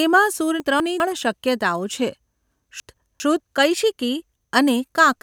તેમાં સૂરની ત્રણ શક્યતાઓ છે, શુદ્ધ, કૈશિકી અને કાકલી.